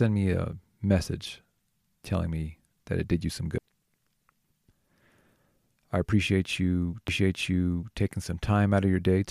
send me a message telling me that it did you some good. I appreciate you taking some time out of your day